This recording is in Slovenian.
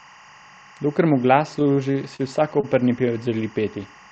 Dokler mu glas služi, si vsak operni pevec želi peti.